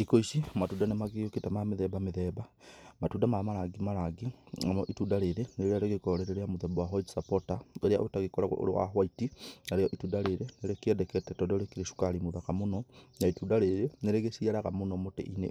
Thikũ ici matunda nĩ magĩokĩte ma mĩthemba mĩthemba, matunda ma marangi marangi, narĩo itunda rĩrĩ rĩrĩa rĩkoragwo rĩrĩ rĩa mũthemba wa White Supporter rĩríĩ rĩtagĩkoragwo wa whati na rĩo itunda rĩrĩ rĩkĩendekete tondũ rĩkĩrĩ cukari mũthaka mũno na itunda rĩrĩ nĩ rĩgĩciaraga mũno mũtĩ-inĩ